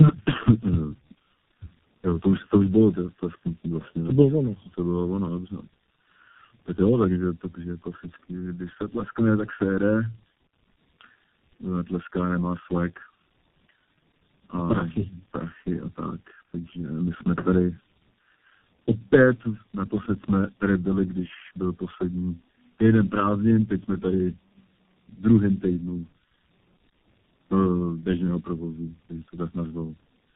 jo, to už, to už bylo tlesknutí vlastně. To bylo ono. To bylo ono, dobře. No. Tak jo, takže, takže klasicky, když se tleskne, tak se jede. Kdo netleská, nemá swag. A prachy. Prachy a tak. Takže my jsme tady opět, naposled jsme tady byli, když byl poslední týden prázdnin, teď jsme tady druhým týdnu no, běžného provozu, bych to tak nazval.